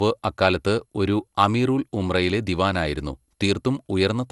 അക്കാലത്ത് ഒരു അമീർ ഉൽ ഉംറയിലെ ദിവാനായിരുന്നു, തീർത്തും ഉയർന്ന